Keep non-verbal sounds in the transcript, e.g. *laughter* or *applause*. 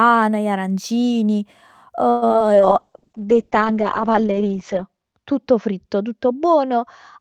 patan. Gli arancini, *hesitation* detta anche 'a pall 'e riso. Tutto fritto, tutto buono,